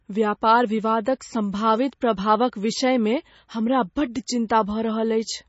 व्यापार विवादक सम्भावित प्रभावक विषयमे हमरा बड्ड चिन्ता भऽ रहल अछि।